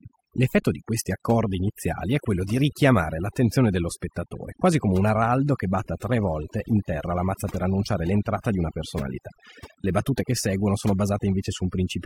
L'effetto di questi accordi iniziali è quello di richiamare l'attenzione dello spettatore, quasi come un araldo che batta tre volte in terra la mazza per annunciare l'entrata di una personalità. Le battute che seguono sono basate invece su un principio